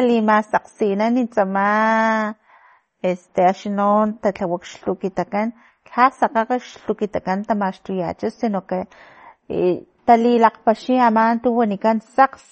tali masakgsinan tsama "este" axni non talhawa ux lhtukitakan lha sakgakga xlhtukitakan tamaxtuyacha sino que talilakgpaxi aman tu wanikan sakgs